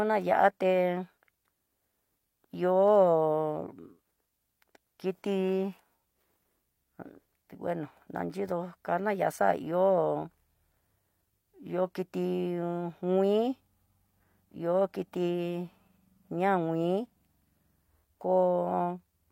yate, ihó kiti bueno nayido kanayaxaió, yo kiti nguin ihó kit yami'i, koo